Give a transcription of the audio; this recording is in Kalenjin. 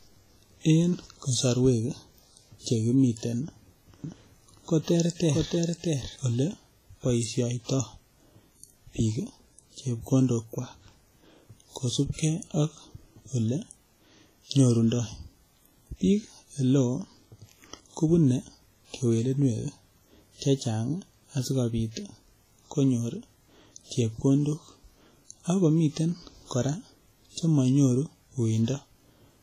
En kasorwek chekimiten koterter yebaisiato bik chebkondok kuak. Kosubke ak ole nyurundo. Bik oleo kobunei kewelinuek chechang ih asikobit konyor chebkondok. Akomiten kora chemanyoru uuindo.